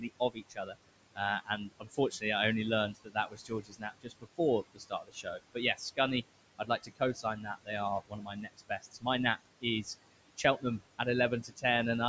of each other. Uh, and unfortunately, I only learned that that was George's nap just before the start of the show. But yes, Scunny, I'd like to co sign that. They are one of my next bests. My nap is Cheltenham at 11 to 10. And I,